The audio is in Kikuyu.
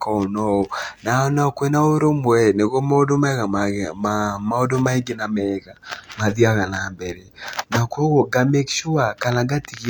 ũũ na ũũ, na ona kwĩna ũrũmwe rĩ nĩgũo maũndũ maingĩ na mega mathiaga na mbere. Na kwoguo nga cs] make sure kana ngatigĩrĩra